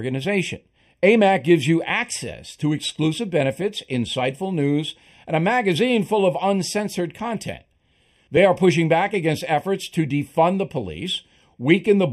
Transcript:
organization. AMAC gives you access to exclusive benefits, insightful news, and a magazine full of uncensored content. They are pushing back against efforts to defund the police, weaken the